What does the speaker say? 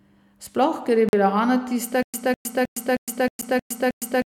Sploh ker je bila ona tista,